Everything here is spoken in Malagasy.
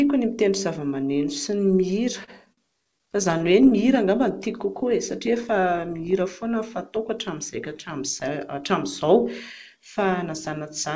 tiako ny mitendry zava-maneno sy ny mihira, fa izany hoe ny mihira angamba no tiako kokoa e, satria efa mihira foana no fataoko hatramin'izay hatramin'izay hatramin'izao, fa na izany na tsy